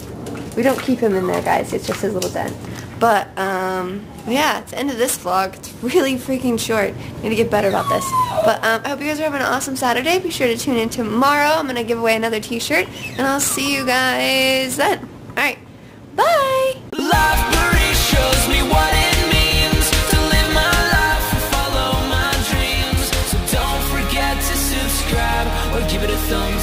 We don't keep him in there, guys. It's just his little den. But, um, yeah, it's the end of this vlog. It's really freaking short. I need to get better about this. But um, I hope you guys are having an awesome Saturday. Be sure to tune in tomorrow. I'm going to give away another t-shirt, and I'll see you guys then. All right, bye! give it a thumbs